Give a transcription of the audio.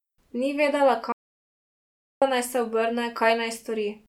Ni vedela, kam koga naj se obrne, kaj naj stori.